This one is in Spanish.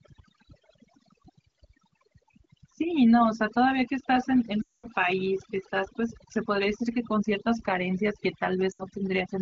Sí, no, o sea, todavía que estás en, en país, que estás, pues, se podría decir que con ciertas carencias que tal vez no tendrías en